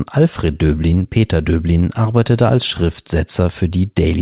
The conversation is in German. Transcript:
Alfred Döblin, Peter Döblin, arbeitete als Schriftsetzer für die "Daily